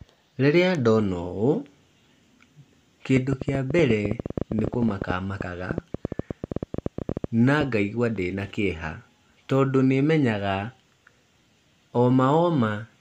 Rĩrĩa ndona ũ, kĩndũ kĩa mbere nĩkũmaka makaga na ngaigua ndĩna kĩeha, tondũ nĩmenyaga oma oma